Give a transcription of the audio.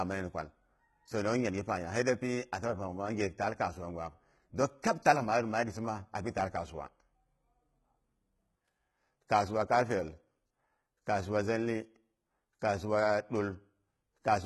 sha mang nyin kwal. Sonong nyangi pang nya sai dai kasuwa. Kasuwa kafel, kasuwa zali, kasu dul kasuwa